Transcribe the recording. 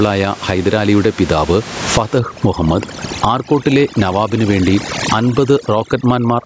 ഹൈദരാലിയുടെ പിതാവ് ഫതഹ് മുഹമ്മദ് ആർക്കോട്ടിലെ നവാബിനുവേണ്ടി അമ്പത് റോക്കറ്റ്മാൻമാർ